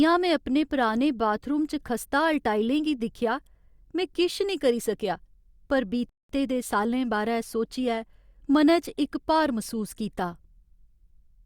जि'यां में अपने पुराने बाथरूम च खस्ताहाल टाइलें गी दिक्खेआ, में किश करी निं सकेआ पर बीते दे साल्लें बारै सोचियै मनै च इक भार मसूस कीता।